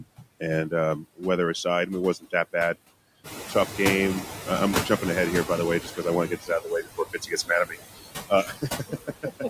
and um, weather aside, I mean, it wasn't that bad. Tough game. I'm jumping ahead here, by the way, just because I want to get this out of the way before Fitzy gets mad at me. Uh,